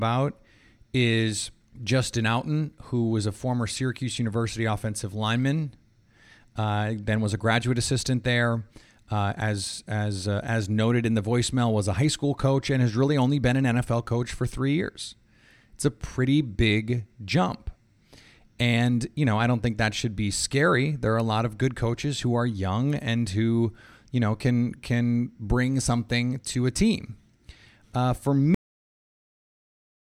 about is Justin Outten, who was a former Syracuse University offensive lineman, uh, then was a graduate assistant there. Uh, as as uh, as noted in the voicemail, was a high school coach and has really only been an NFL coach for three years. It's a pretty big jump, and you know I don't think that should be scary. There are a lot of good coaches who are young and who you know can can bring something to a team. Uh, for me,